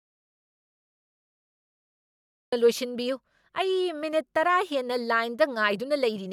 ꯂꯣꯏꯁꯤꯟꯕꯤꯌꯨ! ꯑꯩ ꯃꯤꯅꯤꯠ ꯇꯔꯥ ꯍꯦꯟꯅ ꯂꯥꯏꯟꯗ ꯉꯥꯏꯗꯨꯅ ꯂꯩꯔꯤꯅꯦ꯫